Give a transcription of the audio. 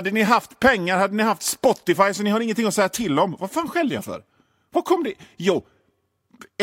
Hade ni haft pengar, hade ni haft Spotify, så ni har ingenting att säga till om. Vad fan skällde jag för? Vad kom det? Jo,